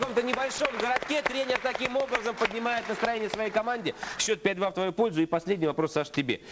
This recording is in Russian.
каком-то небольшом городке тренер таким образом поднимает настроение своей команде. Счет 5-2 в твою пользу. И последний вопрос, Саш, тебе.